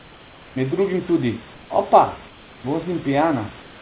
Med drugim tudi: "Opa, vozim pijana.